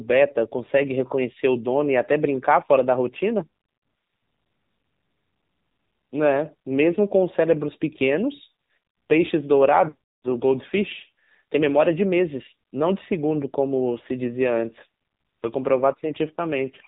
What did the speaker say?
beta, conseguem reconhecer o dono e até brincar fora da rotina, né? Mesmo com cérebros pequenos. peixes dourados, o goldfish, tem memória de meses, não de segundo, como se dizia antes. Foi comprovado cientificamente.